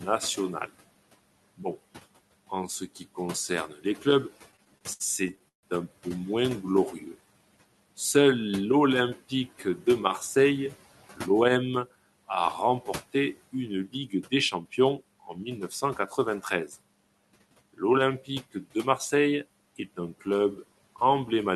national. Bon, en ce qui concerne les clubs, c'est un peu moins glorieux. Seul l'Olympique de Marseille, l'OM, a remporté une Ligue des Champions en 1993. L'Olympique de Marseille est un club emblématique